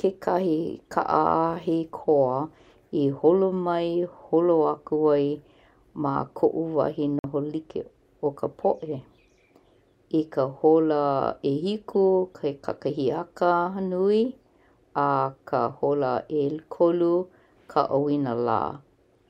kekahi ka'aahi koa i holo mai holo aku ai ma ko'u wahi noho like o ka po'e i ka hola 'ehiku ke kakahiaka nui a ka hola 'ekolu ka' auinalā